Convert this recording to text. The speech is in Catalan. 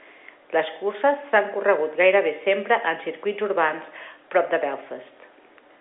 Les curses s'han corregut gairebé sempre en circuits urbans prop de Belfast.